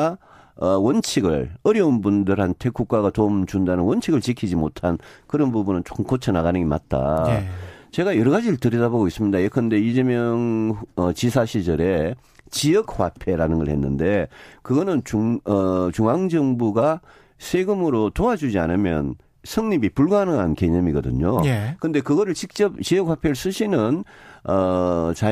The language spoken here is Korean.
어, 원칙을 어려운 분들한테 국가가 도움 준다는 원칙을 지키지 못한 그런 부분은 좀 고쳐 나가는 게 맞다. 예. 제가 여러 가지를 들여다보고 있습니다. 예컨대 이재명 어, 지사 시절에 지역 화폐라는 걸 했는데 그거는 중 어, 중앙 정부가 세금으로 도와주지 않으면 성립이 불가능한 개념이거든요. 예. 근데 그거를 직접 지역 화폐를 쓰시는 어